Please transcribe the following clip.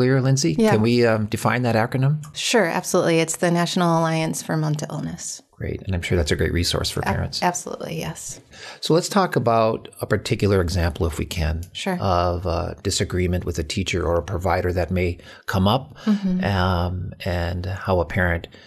earlier, Lindsay. Yeah. Can we um, define that acronym? Sure, absolutely. It's the National Alliance for Mental Illness. Great. And I'm sure that's a great resource for parents. absolutely, yes. So let's talk about a particular example, if we can, sure. of a disagreement with a teacher or a provider that may come up mm-hmm. um, and how a parent